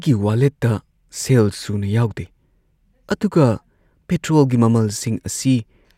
ꯑꯩꯒꯤ ꯋꯥꯂꯦꯠꯇ ꯁꯦꯜ ꯁꯨꯅ ꯌꯥꯎꯗꯦ ꯑꯗꯨꯒ ꯄꯦꯇ꯭ꯔꯣꯜꯒꯤ ꯃꯃꯜꯁꯤꯡ ꯑꯁꯤ